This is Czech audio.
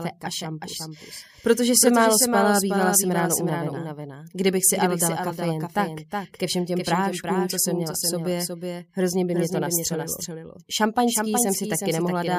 kafe a šampus. Protože se málo spala a bývala jsem ráno unavená. Kdybych si ale dala kafe jen tak, ke všem těm práškům, co jsem měla v sobě, hrozně by mě to nastřelilo. Šampaňský jsem si taky